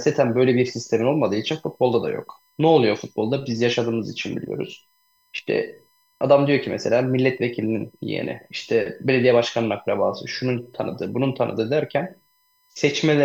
böyle bir sistemin olmadığı için futbolda da yok. Ne oluyor futbolda? Biz yaşadığımız için biliyoruz. İşte adam diyor ki mesela milletvekilinin yeğeni, işte belediye başkanının akrabası, şunun tanıdığı, bunun tanıdığı derken seçmelere